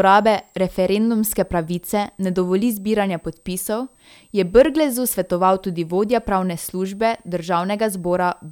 zlorabe referendumske pravice ne dovoli zbiranja podpisov, je Brglezu svetoval tudi vodja pravne službe državnega zbora